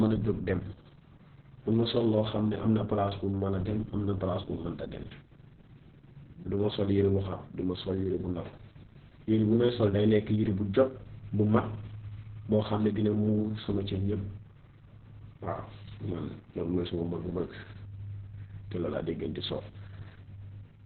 man a jóg dem, duma sol loo xam ne am na palaas bum man a dem, am na palaas bum mënta dem. Duma sol yëre bu xat, duma sol yëre bu ndaw. Yëre bi may sol day nekk yëre bu jot, bu mag boo xam ne dina muur sama cër yépp. Waaw man loolu mooy saa bëgg-bëgg, te lool laa dee gën di sol.